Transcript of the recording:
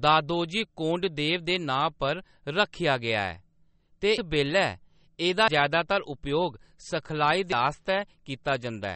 दादोजी कोंडदेव दे नांऽ पर रक्खेआ गेआ ऐ ते बेल्लै एह्‌‌‌दा जैदातर उपयोग सखलाई आस्तै कीता जंदा